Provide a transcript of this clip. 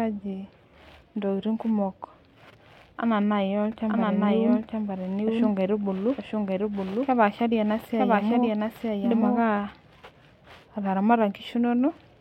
ntokitin kumok ana nai olchamba teniun ashu nkaitubulu kepaashari enasia amu indim ake ataramata nkishu inonok